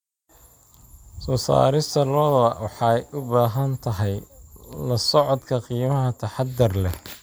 Soo saarista lo'da lo'da waxay u baahan tahay la socodka qiimaha taxaddar leh.